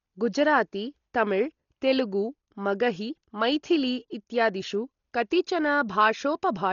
गुजराती, तमिळ्, तेलुगु, मगही, मैथिली इत्यादीषु कतिचन भाषोपभाषासु